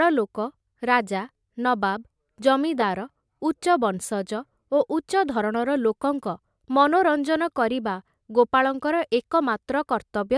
ଲୋକ, ରାଜା, ନବାବ୍, ଜମିଦାର, ଉଚ୍ଚ ବଂଶଜ ଓ ଉଚ୍ଚ ଧରଣର ଲୋକଙ୍କ ମନୋରଞ୍ଜନ କରିବା ଗୋପାଳଙ୍କର ଏକମାତ୍ର କର୍ତ୍ତବ୍ୟ